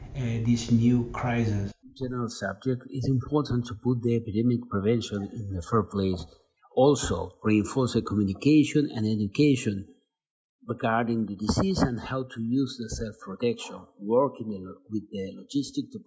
uh, this new crisis. General subject, it's important to put the epidemic prevention in the first place. Also, reinforce the communication and education regarding the disease and how to use the self-protection, working with the logistic